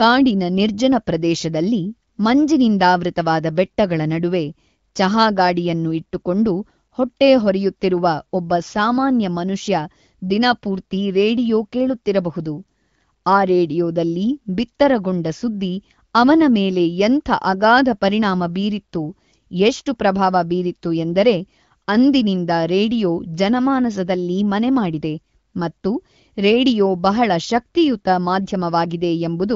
ಕಾಡಿನ ನಿರ್ಜನ ಪ್ರದೇಶದಲ್ಲಿ, ಮಂಜಿನಿಂದಾವೃತವಾದ ಬೆಟ್ಟಗಳ ನಡುವೆ, ಚಹಾ ಗಾಡಿಯನ್ನು ಇಟ್ಟುಕೊಂಡು ಹೊಟ್ಟೆ ಹೊರೆಯುತ್ತಿರುವ ಒಬ್ಬ ಸಾಮಾನ್ಯ ಮನುಷ್ಯ ದಿನಪೂರ್ತಿ ರೇಡಿಯೋ ಕೇಳುತ್ತಿರಬಹುದು, ಆ ರೇಡಿಯೋದಲ್ಲಿ ಬಿತ್ತರಗೊಂಡ ಸುದ್ದಿ ಅವನ ಮೇಲೆ ಎಂಥ ಅಗಾಧ ಪರಿಣಾಮ ಬೀರಿತ್ತು, ಎಷ್ಟು ಪ್ರಭಾವ ಬೀರಿತ್ತು ಎಂದರೆ ಅಂದಿನಿಂದ ರೇಡಿಯೋ ಜನಮಾನಸದಲ್ಲಿ ಮನೆಮಾಡಿದೆ ಮತ್ತು ರೇಡಿಯೋ ಬಹಳ ಶಕ್ತಿಯುತ ಮಾಧ್ಯಮವಾಗಿದೆ ಎಂಬುದು